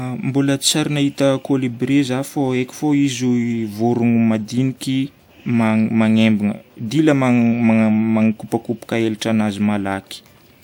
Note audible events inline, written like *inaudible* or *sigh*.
Mbola tsy ary nahita kôlibria za fô haiko fô vorogno madiniky magnembana, dila *hesitation* magnakopakopaka elatranazy malaky.